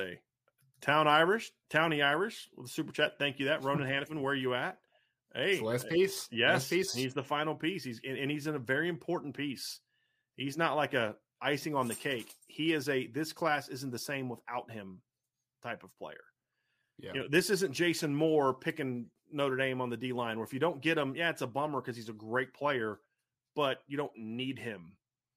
say Town Irish, Towny Irish with a super chat. Thank you. That Ronan Hannafin, where are you at? Hey, last piece. Uh, yes, last piece. He's the final piece. He's and, and he's in a very important piece. He's not like a icing on the cake. He is a this class isn't the same without him type of player. Yeah. You know, this isn't Jason Moore picking Notre Dame on the D line, where if you don't get him, yeah, it's a bummer because he's a great player, but you don't need him.